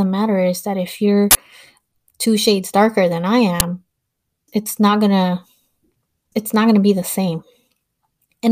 the matter is that if you're two shades darker than I am, it's not going to it's not going to be the same. And